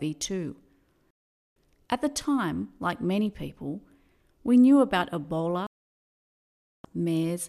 2. At the time, like many people, we knew about Ebola, MERS,